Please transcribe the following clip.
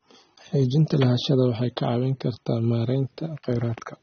Xaqiijinta lahaanshaha waxay kaa caawin kartaa maareynta kheyraadka.